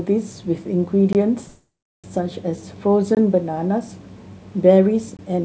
smoothies with ingredients such as frozen bananas berries and